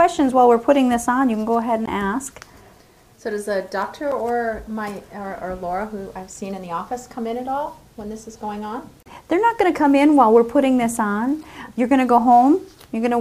questions while we're putting this on, you can go ahead and ask. So does a doctor or my or, or, Laura, who I've seen in the office, come in at all when this is going on? They're not going to come in while we're putting this on. You're going to go home. You're going to